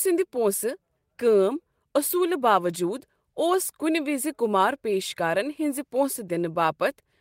سٕنٛد پونٛسہٕ ، كٲم اصوٗلہٕ باوجوٗد ،ا وس كنہ وِزِ كُمار پیشكارن ہنزِ پونٛسہٕ دنہٕ باپتھ